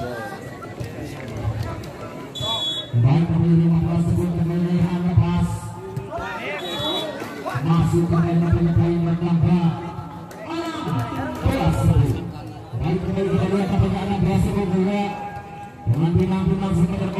kembali 15 sebelum kembali lepas. Masuk ke bertambah. Baik, kembali kita lihat apakah ada berhasil Dengan bilang-bilang